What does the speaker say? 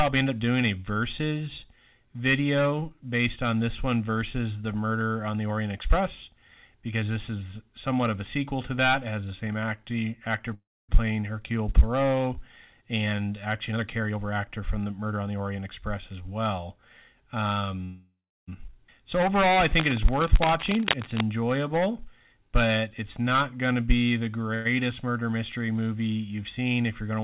probably end up doing a versus video based on this one versus the murder on the Orient Express because this is somewhat of a sequel to that. It has the same acti- actor playing Hercule Poirot, and actually another carryover actor from the Murder on the Orient Express as well. Um, so overall, I think it is worth watching. It's enjoyable, but it's not going to be the greatest murder mystery movie you've seen. If you're going to